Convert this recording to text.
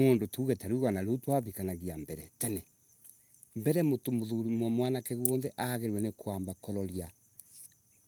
mondu tuaue tariu wanariu twarikanangia mbere, tene, mbere mutumuthumwanake wuothe agirirwe ni kuamba kuroria